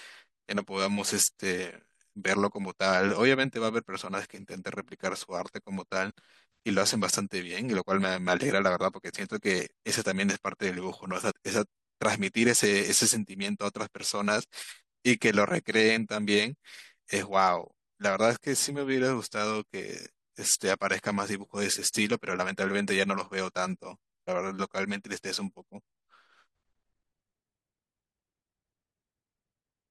que no podamos este, verlo como tal. Obviamente va a haber personas que intenten replicar su arte como tal y lo hacen bastante bien, y lo cual me, me alegra la verdad porque siento que ese también es parte del dibujo, ¿no? Esa, esa- transmitir ese, ese sentimiento a otras personas y que lo recreen también es wow. La verdad es que sí me hubiera gustado que este, aparezca más dibujos de ese estilo, pero lamentablemente ya no los veo tanto. La verdad, localmente les es un poco.